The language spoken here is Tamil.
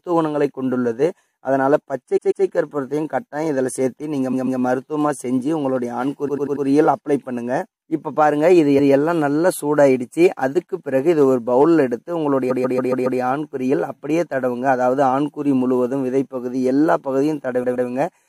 குணங்களை கொண்டுள்ளது அதனால் பச்சை கற்பூரத்தையும் கட்டாயம் இதில் சேர்த்து நீங்கள் மருத்துவமாக செஞ்சு உங்களுடைய ஆண்குறியில் அப்ளை பண்ணுங்கள் இப்போ பாருங்கள் இது எல்லாம் நல்லா சூடாயிடுச்சு அதுக்கு பிறகு இது ஒரு பவுலில் எடுத்து உங்களுடைய ஆண்குறியில் அப்படியே தடவுங்க அதாவது ஆண்குறி முழுவதும் விதைப்பகுதி எல்லா பகுதியும் தடவுங்க